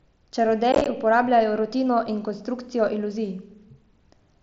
Čarodeji uporabljajo rutino in konstrukcijo iluzij.